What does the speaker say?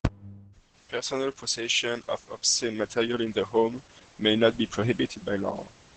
Personal possession of obscene material in the home may not be prohibited by law.